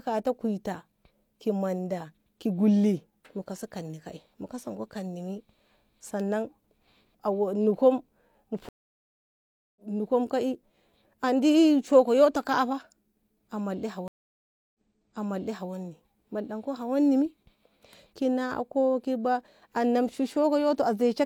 dakata kuita ki manda ki gulli mu kasi kanni ka'i mu kasan me sanna a woɗni kum mu nukom ka'i andi shoko ƙoto ka'a fa a mallade hawonni mallaɗanko hawonni mi ki nako ki ba anamshe shoko ƙoto a zeshe